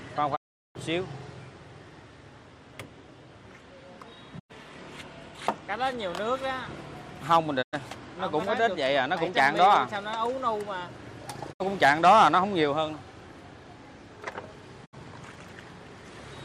khoan xíu Cái đó nhiều nước đó. Không mình định đây. Nó không, cũng ít ít vậy à, nó cũng chạng đó à. Sao nó ú nu mà. cũng chạng đó à, nó không nhiều hơn.